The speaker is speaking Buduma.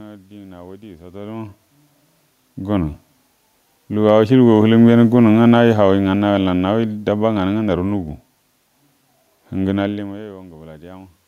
Ngwə nago die sosotəma gunə lugu acəlbu gagu əlem gyen gunu ngə nal nawie ngagu gnə naru nugu nəm alliyən yuo yu mgə bəla dəgamu